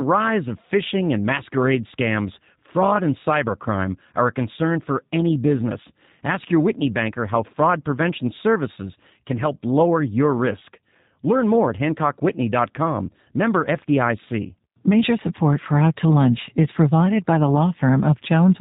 rise of phishing and masquerade scams, fraud and cybercrime are a concern for any business. Ask your Whitney banker how fraud prevention services can help lower your risk. Learn more at HancockWhitney.com. Member FDIC. Major support for Out to Lunch is provided by the law firm of Jones